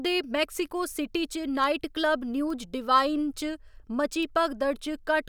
दे Mexico City च nightclub News Divine च मची भगदड़ च घट्ट